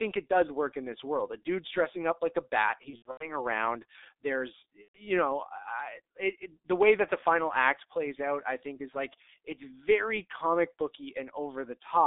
think it does work in this world. A dude's dressing up like a bat. He's running around. There's, you know, I, it, it, the way that the final act plays out, I think, is like it's very comic booky and over the top